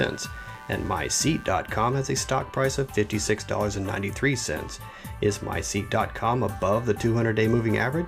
and MySeat.com has a stock price of $56.93. Is MySeat.com above the 200 day moving average?